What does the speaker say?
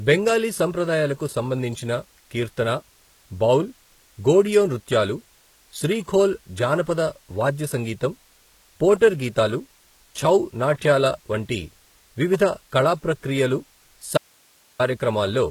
బెంగాలీ సంప్రదాయాలకు సంబంధించిన కీర్తన, బౌల్, గోడియో నృత్యాలు, శ్రీ ఖోల్ జానపద వాద్య సంగీతం, పోటర్ గీతాలు, ఛౌ నాట్యాల వంటి వివిధ కళా ప్రక్రియలు కార్యక్రమాల్లో